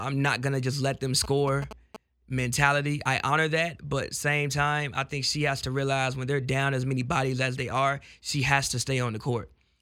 I'm not gonna just let them score mentality. I honor that, but same time I think she has to realize when they're down as many bodies as they are, she has to stay on the court.